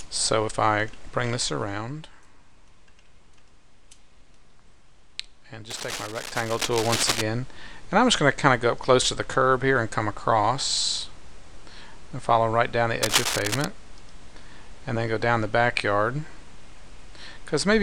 So if I bring this around and just take my rectangle tool once again and I'm just going to kind of go up close to the curb here and come across and follow right down the edge of pavement and then go down the backyard because maybe